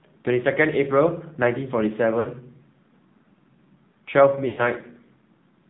twenty second April nineteen forty seven twelve